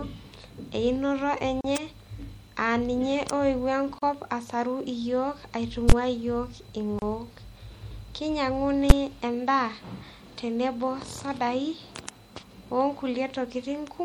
einoto enye aa ninye oeue enkop asaru iyiook, aitung'uaa iyiook ing'ok, kinyiang'uni endaa tenebo sudai onkulie tokitin